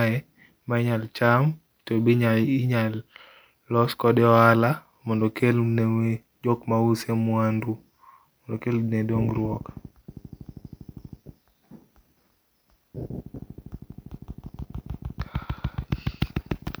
mae minyal cham tobe inyal los kode ohala mondo okel ne jokma use mwandu mondo okelne dongruok